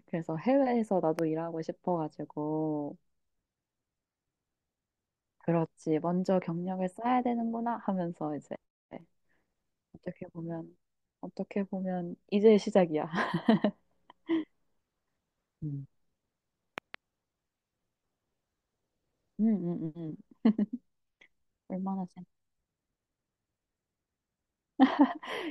그래서 해외에서 나도 일하고 싶어가지고 그렇지 먼저 경력을 쌓아야 되는구나 하면서 이제 어떻게 보면 어떻게 보면 이제 시작이야. 음. 음, 음, 음. 얼마나 재